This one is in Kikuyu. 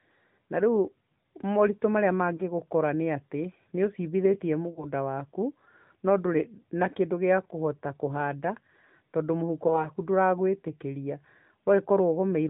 na rĩu moritũ marĩa mangĩgũkora nĩ atĩ, n ĩũcimbithĩtie mũgũnda waku no ndũrĩ na kĩndũ gĩakũhota kũhanda tondũ mũhuko waku ndũragũĩtĩkĩria, ũgagĩkorwo ũgũmĩirwo